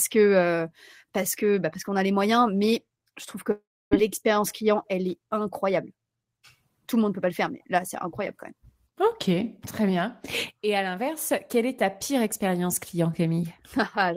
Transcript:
que parce que bah, parce qu'on a les moyens. Mais je trouve que l'expérience client, elle est incroyable. Tout le monde ne peut pas le faire, mais là, c'est incroyable quand même. Ok, très bien. Et à l'inverse, quelle est ta pire expérience client, Camille ah, ah,